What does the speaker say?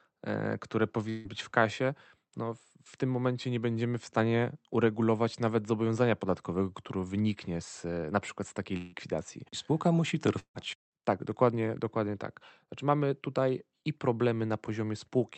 e, które powinny być w kasie, no w tym momencie nie będziemy w stanie uregulować nawet zobowiązania podatkowego, które wyniknie z, e, na przykład z takiej likwidacji. Spółka musi trwać. Tak, dokładnie, dokładnie tak. Znaczy mamy tutaj i problemy na poziomie spółki,